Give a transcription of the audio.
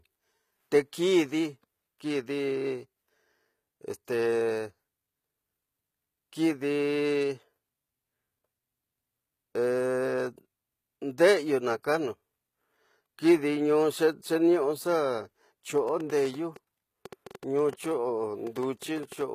te kidí, kidí, te kidí ndeyu xa kanu kidí in xeniu xa iyo ndeyu ñu iyo ndetiyi ñyo